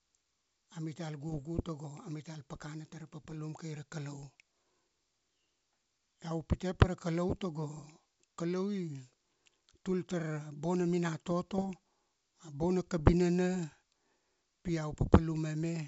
Amital gugu tago amital pakana tara papalum kai ra Kalou. Iau pitepa ra Kalou tago, Kalou i tul tar a bona minatoto, ma bona kabinana pi iau papalum mame